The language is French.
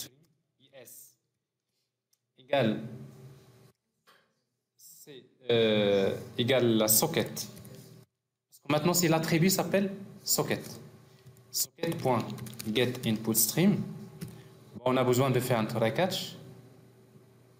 is égale c euh, la socket. Maintenant, si l'attribut s'appelle socket. Socket.getInputStream. On a besoin de faire un try catch.